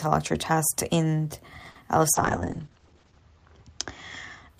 intellectual tests in Ellis Island.